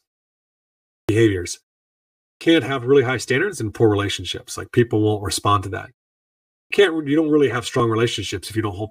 behaviors. can't have really high standards and poor relationships. Like people won't respond to that. can't, you don't really have strong relationships if you don't hold